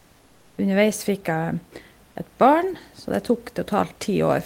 Underveis fikk jeg et barn, så det tok totalt ti år